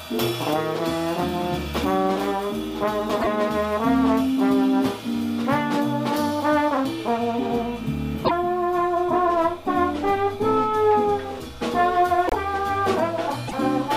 Thank you.